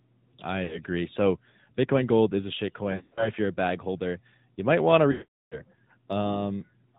I agree. So, Bitcoin gold is a shitcoin. Sorry if you're a bag holder. You might want to Um,